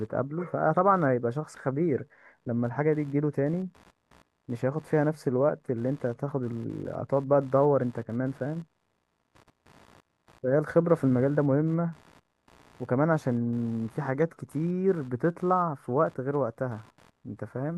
بتقابله فطبعا هيبقى شخص خبير لما الحاجة دي تجيله تاني مش هياخد فيها نفس الوقت اللي انت هتاخد ال... هتقعد بقى تدور انت كمان فاهم فهي الخبرة في المجال ده مهمة وكمان عشان في حاجات كتير بتطلع في وقت غير وقتها انت فاهم